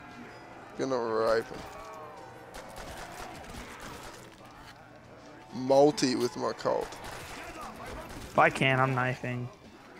gonna ripen. Multi with my cult. If I can, I'm knifing.